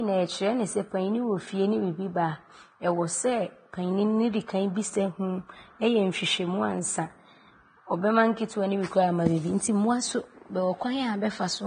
nyinaa ɔɔkyerɛ yɛ sɛ, panyini wɔ fie ne bibi ba a, ɔwɔ sɔ panyini no di kan bisa, hum yɛ nhwehwɛmu ansa ɔbɛma nketewa ne bi a, wama bɛ bi nti mmoa so bɛwɔ kwan a bɛfa so